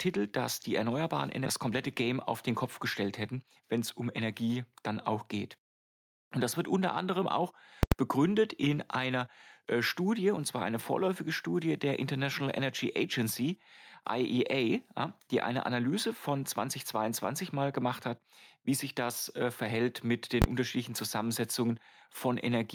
titelt, dass die erneuerbaren Energien das komplette Game auf den Kopf gestellt hätten, wenn es um Energie dann auch geht. Und das wird unter anderem auch begründet in einer äh, Studie, und zwar eine vorläufige Studie der International Energy Agency, IEA, ja, die eine Analyse von 2022 mal gemacht hat, wie sich das äh, verhält mit den unterschiedlichen Zusammensetzungen von Energie